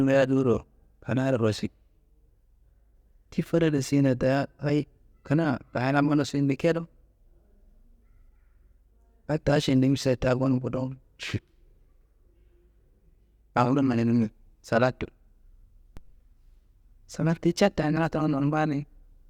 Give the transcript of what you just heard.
wuya jowuro kina rosi. Ti fadaro siyena da hayi kina gayina bundo sun bikedu, adda Šendiwuš da gonun gudun kawurun mananimiwo salad do. Salad ti catta ngla ta nonumba ni,